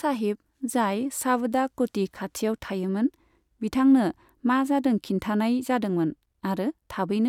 साहिब, जाय सावदा क'टि खाथिआव थायोमोन, बिथांनो मा जादों खिन्थानाय जादोंमोन आरो थाबैनो